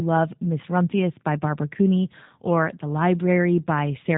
love Miss Rumphius by Barbara Cooney or The Library by Sarah